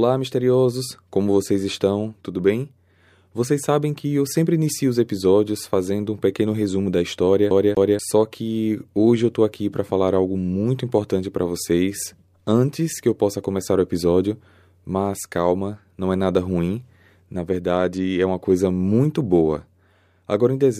Olá, misteriosos! Como vocês estão? Tudo bem? Vocês sabem que eu sempre inicio os episódios fazendo um pequeno resumo da história, só que hoje eu tô aqui para falar algo muito importante para vocês antes que eu possa começar o episódio, mas calma, não é nada ruim. Na verdade, é uma coisa muito boa. Agora em